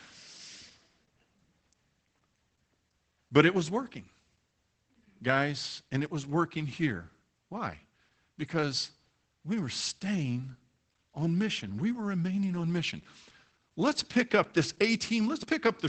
But it was working, guys, and it was working here. Why? Because we were staying on mission, we were remaining on mission. Let's pick up this A team. Let's pick up their